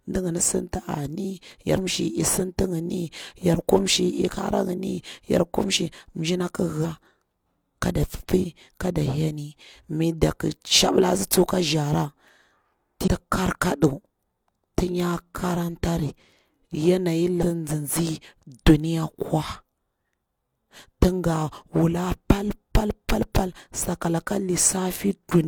ngini sinti ami, yar kumsini, sintingini yar kumshi, ik hara ngini, yar kumshi mjina hira kada pipi koda heni, mi dak ki shabila tsi tsuwa ka nza rra ti karko koɗu tinya karantari, yanayin laktunzuzi duniya kwa, tin na wula pal pal pal pal saka laka lisafi